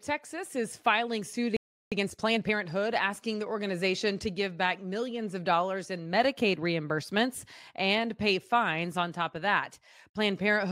Texas is filing suit against Planned Parenthood, asking the organization to give back millions of dollars in Medicaid reimbursements and pay fines on top of that. Planned Parenthood